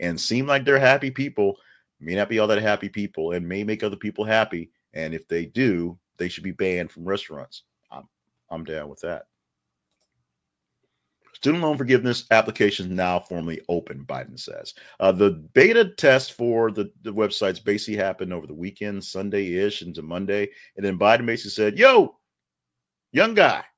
and seem like they're happy people may not be all that happy people and may make other people happy. And if they do, they should be banned from restaurants. I'm I'm down with that. Student loan forgiveness applications now formally open, Biden says. Uh, the beta test for the, the websites basically happened over the weekend, Sunday ish into Monday. And then Biden basically said, Yo, young guy,